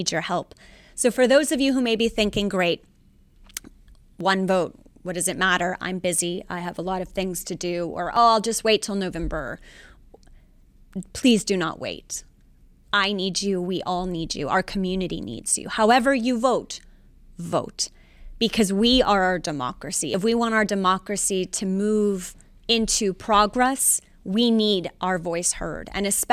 your help. So for those of you who may be thinking great one vote what does it matter? I'm busy. I have a lot of things to do. Or, oh, I'll just wait till November. Please do not wait. I need you. We all need you. Our community needs you. However, you vote, vote because we are our democracy. If we want our democracy to move into progress, we need our voice heard. And